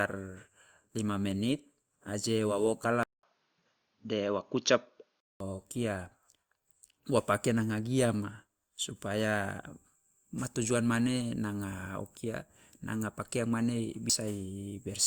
lima menit aje wa wokala de wa kucap o kia wa pake nanga gia ma, supaya ma tujuan mane nanga o kia nanga pakian mane i bisa